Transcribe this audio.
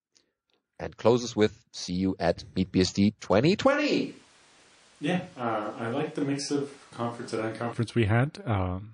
And closes with see you at MeetBSD 2020. Yeah, uh, I like the mix of conference and unconference we had. Um